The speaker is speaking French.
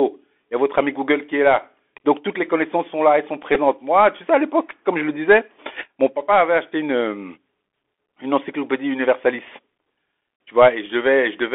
Il y a votre ami Google qui est là. Donc toutes les connaissances sont là, elles sont présentes. Moi, tu sais, à l'époque, comme je le disais, mon papa avait acheté une, une encyclopédie universaliste. Tu vois, et je devais, je